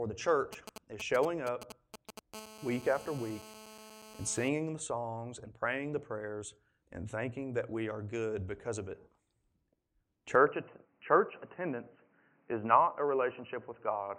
the church is showing up week after week and singing the songs and praying the prayers and thinking that we are good because of it. Church, at- church attendance is not a relationship with God.